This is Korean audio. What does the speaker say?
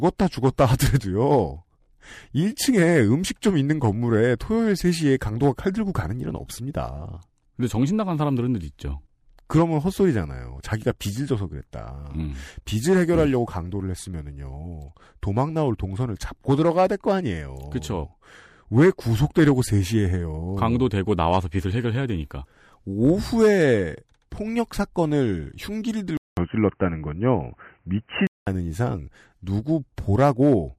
죽었다 죽었다 하더라도요 1층에 음식점 있는 건물에 토요일 3시에 강도가 칼 들고 가는 일은 없습니다 근데 정신 나간 사람들은 늘 있죠 그러면 헛소리잖아요. 자기가 빚을 져서 그랬다. 음. 빚을 해결하려고 음. 강도를 했으면은요. 도망 나올 동선을 잡고 들어가야 될 거 아니에요. 그렇죠. 왜 구속되려고 3시에 해요? 강도 되고 나와서 빚을 해결해야 되니까. 오후에 폭력 사건을 흉기를 들고 저질렀다는 건요. 미치지 않은 이상 누구 보라고